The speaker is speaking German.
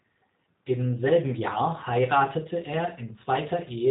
Im selben Jahr heiratete er in zweiter Ehe